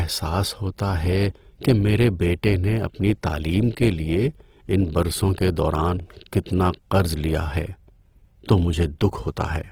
احساس ہوتا ہے کہ میرے بیٹے نے اپنی تعلیم کے لیے ان برسوں کے دوران کتنا قرض لیا ہے تو مجھے دکھ ہوتا ہے۔